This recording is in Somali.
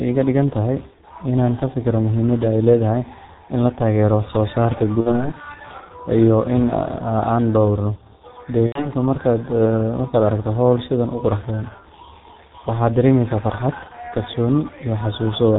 iga dhigtay inaan ka fikiro muhiimadda ay leedahay in la taageero wax soo saarka iyo in aan dhowrno deegaanka. Markaad aragto hawl sidan u qurux badan, waxaad dareemaysaa farxad, kalsooni, iyo xasuuso